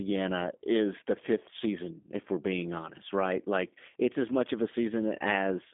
Louisiana is the fifth season, if we're being honest, right? Like it's as much of a season as